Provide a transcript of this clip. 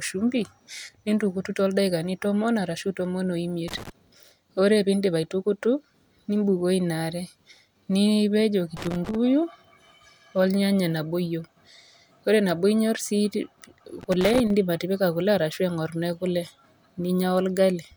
shumpi nintukutu toldaikani tomon arashu tomon o imiet, ore piindip aitukutu, nimbukoo ina are, nipej o kitunguyu olnyanya naboiyeu ore nabo inyor sii kule, indim atipika kule arashu eng'orno e kule ninya olgali.